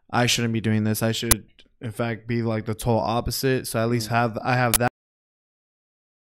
I shouldn't be doing this. I should, in fact, be like the total opposite. So at least mm. have I have that